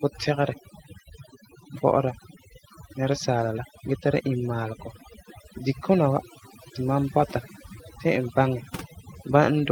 pu-tigerɛ bɔ'ɔra nɛresaala la, gee tara immaalegɔ. Di kuna wa ti mam bɔta ti e baŋɛ ba n